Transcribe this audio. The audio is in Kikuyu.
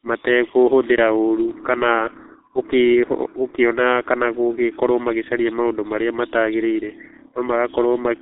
matekũhuthĩra ũru kana gũkĩona kana gũgĩkorwo magĩcaria maũndũ marĩa matagĩgĩire, no magakorwo